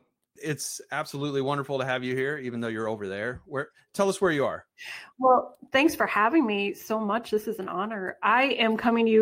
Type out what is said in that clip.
It's absolutely wonderful to have you here, even though you're over there. Where tell us where you are. Well, thanks for having me so much. This is an honor. I am coming to you